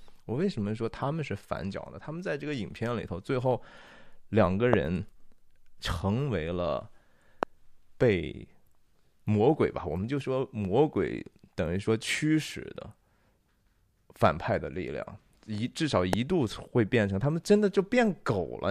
我为什么说他们是反角呢？他们在这个影片里头，最后两个人成为了被魔鬼吧，我们就说魔鬼等于说驱使的反派的力量，一至少一度会变成他们真的就变狗了，